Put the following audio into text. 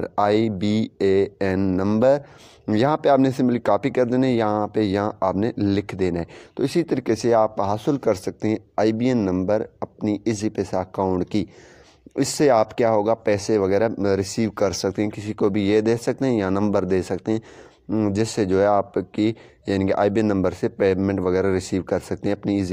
आई B N number यहाँ पे आपने सिंपली कॉपी कर देना है यहाँ पे यहाँ आपने लिख देना है तो इसी तरीके से आप हासिल कर सकते हैं आई बी एन नंबर अपनी इजी पैसा अकाउंट की इससे आप क्या होगा पैसे वगैरह रिसीव कर सकते हैं किसी को भी ये दे सकते हैं या नंबर दे सकते हैं जिससे जो है आपकी यानी कि आई नंबर से पेमेंट वगैरह रिसीव कर सकते हैं अपनी ईजी